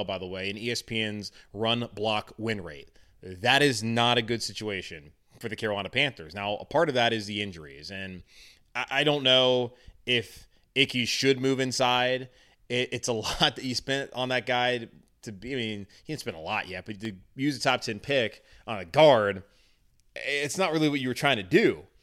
by the way, in ESPN's run block win rate. That is not a good situation for the Carolina Panthers. Now, a part of that is the injuries. And I, I don't know if Ickey should move inside. It, it's a lot that you spent on that guy to be. I mean, he didn't spend a lot yet, but to use a top 10 pick on a guard, it's not really what you were trying to do.